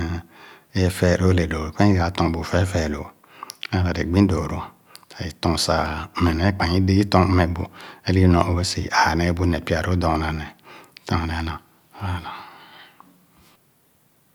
efee lõõ le dõ, sor i´aa tɔɔ bu feefee lõõ kẽn Bari gbi dõõ lõ. Sah i tɔɔ sah i ãã nee bub neh pya lõõ dɔɔna nèh. I´Iɔɔn neh a´na ããh.